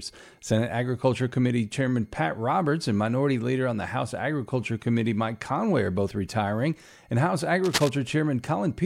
Senate Agriculture Committee Chairman Pat Roberts and Minority Leader on the House Agriculture Committee Mike Conaway are both retiring, and House Agriculture Chairman Collin